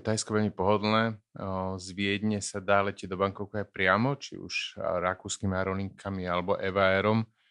je Tajsko veľmi pohodlné. Z Viedne sa dá letieť do bankovka aj priamo, či už rakúskymi aerolinkami alebo Evaerom.